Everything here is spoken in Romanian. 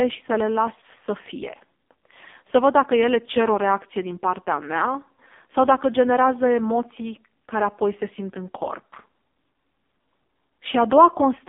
și să le las să fie. Să văd dacă ele cer o reacție din partea mea sau dacă generează emoții care apoi se simt în corp. Și a doua